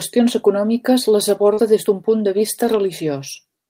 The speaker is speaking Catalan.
qüestions econòmiques les aborda des d’un punt de vista religiós.